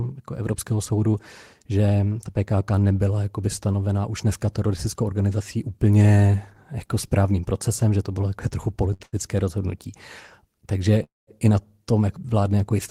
jako Evropského soudu, že ta PKK nebyla jakoby stanovená už dneska teroristickou organizací úplně jako správným procesem, že to bylo jako trochu politické rozhodnutí. Takže i na tom jak vládne jako jistá